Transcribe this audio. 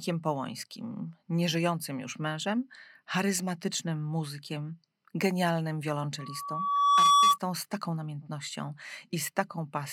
Połońskim, nieżyjącym już mężem, charyzmatycznym muzykiem, genialnym wiolonczelistą, artystą z taką namiętnością i z taką pasją,